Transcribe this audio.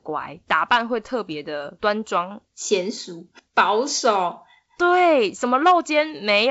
乖，打扮会特别的端庄、娴熟、保守。对，什么露肩没